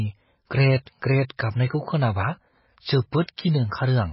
Grade-grade गाबनायखौ खोनाबा जोबोद गिनो ओंखारो आं।